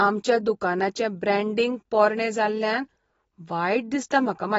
आमच्या दुकानाचें ब्रॅण्डींग पोरणें जाल्ल्यान वायट दिसता म्हाका